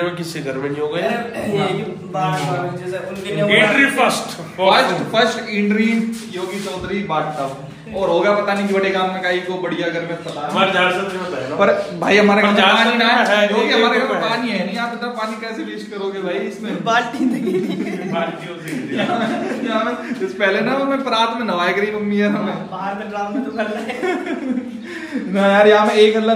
में किसी घर में नहीं हो गया entry first first first entry Yogi Chaudhary बाटता और होगा पता नहीं बड़े काम में काई को बढ़िया घर में पता हमारे पता है पर भाई हमारे ना है योगी हमारे लीटर पानी कैसे वेस्ट करोगे भाई इसमें बाल्टी बाल्टी पहले ना मैं प्रात में नहाया करी मम्मी यार हमें बाहर में ड्राम में तो कर रहे ना यार यहाँ में एक हल्ला